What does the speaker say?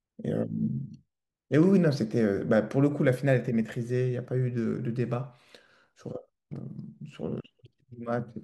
Et, euh, et oui, oui, non, c'était. euh, bah, pour le coup, la finale était maîtrisée, il n'y a pas eu de, de débat sur, euh, sur le du match.